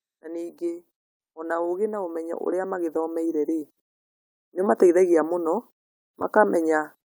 Na ningĩ ona ũgĩ na ũmenyo ũrĩa magĩthomeire rĩ, nĩ ũmateithagia mũno makamenya